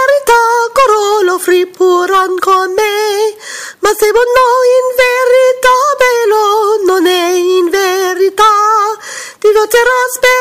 verità corolo fri branco a me ma se un no in verità velo non è in verità ti voterò spero